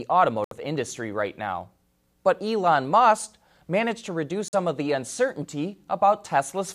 automotive industry right now. But Elon Musk managed to reduce some of the uncertainty about Tesla's